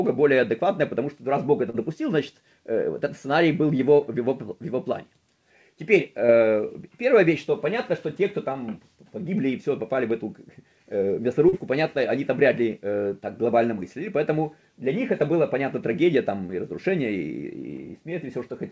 Бога более адекватная, потому что раз Бог это допустил, значит, э, вот этот сценарий был его, в, его, в его плане. Теперь, э, первая вещь, что понятно, что те, кто там погибли и все, попали в эту э, мясорубку, понятно, они там вряд ли э, так глобально мыслили, поэтому для них это было понятно, трагедия, там, и разрушение, и, и смерть, и все, что